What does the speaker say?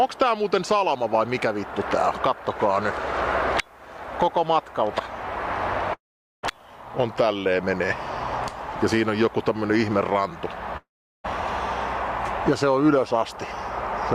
Onks tää muuten salama vai mikä vittu tää on? Kattokaa nyt. Koko matkalta. On tälleen menee. Ja siinä on joku tämmönen ihme rantu. Ja se on ylös asti. Se